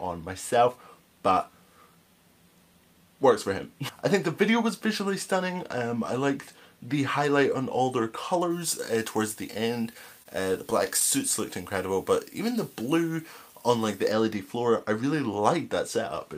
on myself, but works for him. I think the video was visually stunning. Um, I liked the highlight on all their colours uh, towards the end. Uh, the black suits looked incredible, but even the blue on like the LED floor, I really liked that setup.